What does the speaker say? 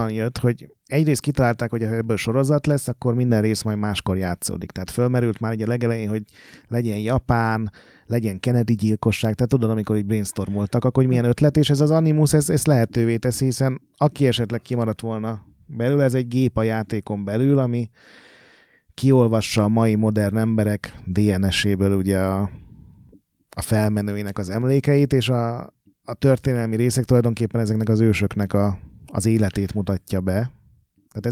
jött, hogy egyrészt kitalálták, hogy ha ebből sorozat lesz, akkor minden rész majd máskor játszódik. Tehát fölmerült már ugye legelején, hogy legyen Japán, legyen Kennedy gyilkosság, tehát tudod, amikor így brainstormoltak, akkor hogy milyen ötlet, és ez az Animus ezt ez lehetővé teszi, hiszen aki esetleg kimaradt volna belül, ez egy gép a játékon belül, ami kiolvassa a mai modern emberek DNS-éből ugye a, a felmenőinek az emlékeit, és a, a történelmi részek tulajdonképpen ezeknek az ősöknek a, az életét mutatja be. Tehát ez